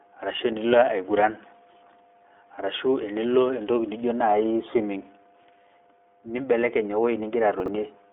arashu enilo aing'uran, arashu enilo entoki naijo naaji swimming pool nibelekeny ewueji nigira atonie,